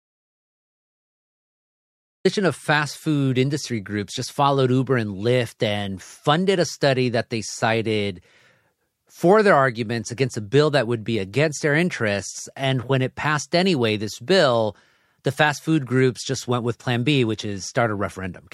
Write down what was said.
coalition of fast food industry groups just followed Uber and Lyft and funded a study that they cited for their arguments against a bill that would be against their interests. And when it passed anyway, this bill, the fast food groups just went with Plan B, which is start a referendum